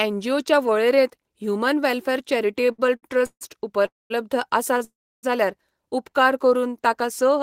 एनजीओच्या वळेरेंत human welfare charitable trust उपलब्ध आसा जाल्यार उपकार करून ताका स